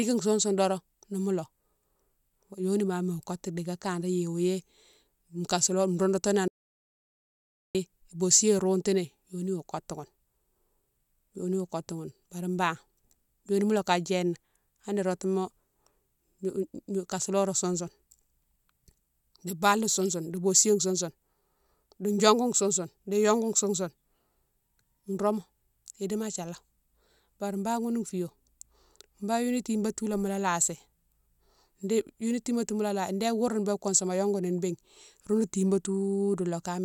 sousoune doron nimo lo, yoni mama iwa ktou dika kanré yéwo yé, kasiloré roundoutoou nane, basiyé iroutouni, ghounou wo kotou ghoune, ghounou wo kotou ghoune bari ba yoni mo lo ka djéna hanni routouma kasiloré sousoune di bali sousoune di basiyé sousoune di diongou sousoune, di yongou sousoune roumou, idimo athia lo, bari bane ghounou fiyo, bane ghounou tibate tou lé mola lasi dé ghounou tibate tou lé mola lasi, dé wourou bé kousouma yongouni ni béne, ghounou tibate toudou lo kama